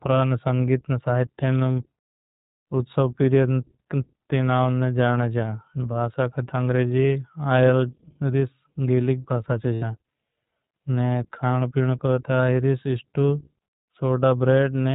परंपरान संगीतन। साहित्यन उच्छव पीरें ती नावन जान जान। कता अंग्रेजी आयरिश गेलिक भासा चे जान खान पीन कहते। आयरिश इस्टू सोडा ब्रेड ने